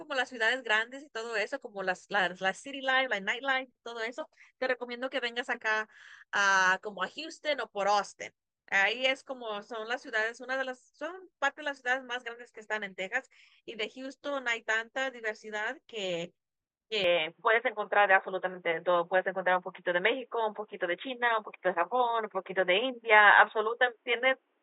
como las ciudades grandes y todo eso, como las, las, las city life, la nightlife todo eso, te recomiendo que vengas acá a, como a Houston o por Austin. Ahí es como son las ciudades, una de las, son parte de las ciudades más grandes que están en Texas y de Houston hay tanta diversidad que, que puedes encontrar de absolutamente todo. Puedes encontrar un poquito de México, un poquito de China, un poquito de Japón, un poquito de India, absolutamente,